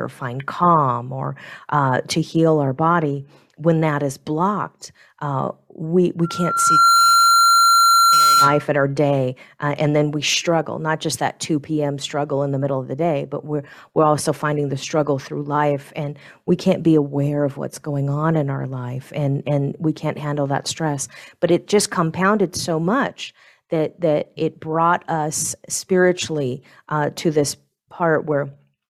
or find calm or uh, to heal our body when that is blocked uh, we we can't see clearly in our right. life, at our day, uh, and then we struggle. Not just that 2 p.m. struggle in the middle of the day, but we're we're also finding the struggle through life, and we can't be aware of what's going on in our life, and and we can't handle that stress. But it just compounded so much that that it brought us spiritually uh, to this part where